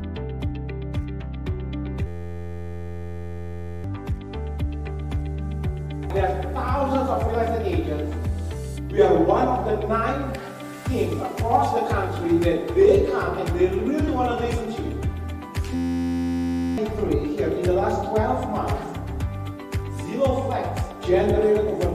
We are one of the nine teams across the country that they come and they really want to listen to you. 2023, here in the last 12 months, Zillow Flex generated over